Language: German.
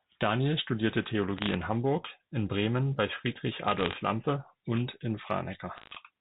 Daniel studierte Theologie in Hamburg, in Bremen bei Friedrich Adolf Lampe und in Franeker.